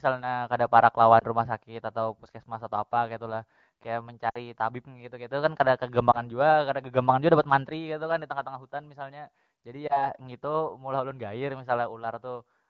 misal na kada parak lawan rumah sakit atau puskesmas atau apa ketu lah kaya mencari tabib ngitu ketu kan kada kegampangan jua kada kegampangan jua dapat mantri ketu kan ditengah- tengah hutan misalnya jadi ya ngitu meulah ulun gair masalah ular tu